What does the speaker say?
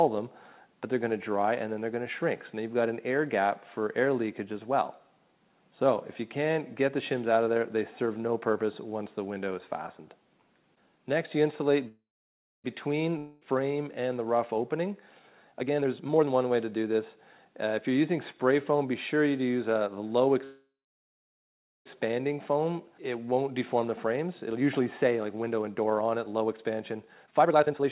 them, but they're going to dry and then they're going to shrink. So now you've got an air gap for air leakage as well. So if you can, get the shims out of there. They serve no purpose once the window is fastened. Next, you insulate between frame and the rough opening. Again, there's more than one way to do this. Uh, if you're using spray foam, be sure you to use a uh, low expanding foam. It won't deform the frames. It'll usually say like window and door on it, low expansion. Fiberglass insulation